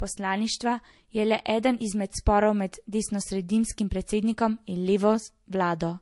veleposlaništva je le eden izmed sporov med desnosredinskim predsednikom in levo vlado.